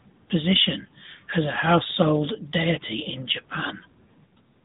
position as a household deity in Japan.